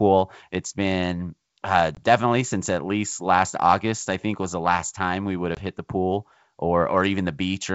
pool. It's been uh, definitely since at least last August, I think was the last time we would have hit the pool or or even the beach or